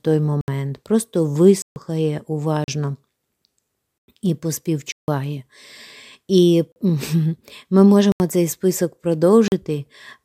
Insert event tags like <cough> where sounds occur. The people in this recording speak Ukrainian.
той момент. Просто вислухає уважно і поспівчуває. І <laughs> ми можемо цей список продовжити, е,